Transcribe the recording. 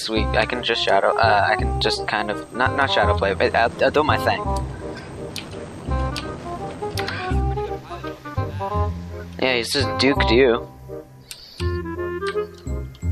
We I can just shadow. Uh, I can just kind of not not shadow play, but I'll, uh, I'll uh, do my thing. Yeah, he's just Duke do.